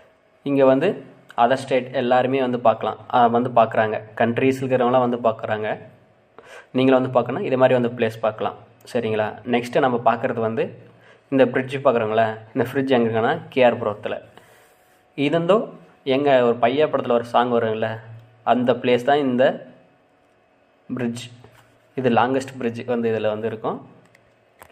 இங்கே வந்து other state எல்லாருமே வந்து பார்க்கலாம் வந்து பார்க்குறாங்க கண்ட்ரீஸ் இருக்கிறவங்களாம் வந்து பார்க்குறாங்க நீங்களும் வந்து பார்க்கணும் இது மாதிரி வந்து பிளேஸ் பார்க்கலாம் சரிங்களா நெக்ஸ்ட்டு நம்ம பார்க்குறது வந்து இந்த ஃப்ரிட்ஜ் பார்க்குறோங்களே இந்த ஃப்ரிட்ஜ் எங்கே இருக்குன்னா கேஆர் புரத்தில் இதந்தோ எங்கள் ஒரு பையா படத்தில் ஒரு சாங் வருங்கள அந்த பிளேஸ் தான் இந்த பிரிட்ஜ் இது லாங்கஸ்ட் பிரிட்ஜ் வந்து இதில் வந்து இருக்கும்